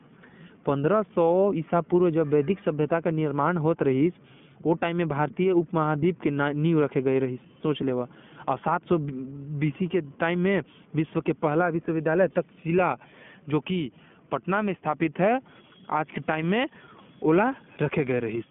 पंद्रह सौ ईसापूर्व म जब वैदिक सभय्ता के निर्माण होएत रहिस तब भारत के उपमहादीप के नींव रखे गए रहिस। सात सौ बीसी म भारत के पहला विश्वविद्यालय तक्षिला बने रहिस।